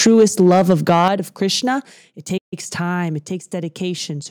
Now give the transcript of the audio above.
truest love of God, of Krishna, it takes time, it takes dedication. So